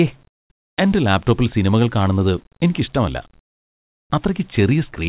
യേ! എന്റെ ലാപ്ടോപ്പിൽ സിനിമകൾ കാണുന്നത് എനിക്ക് ഇഷ്ടമല്ല. അത്രയ്ക്ക് ചെറിയ സ്ക്രീനാ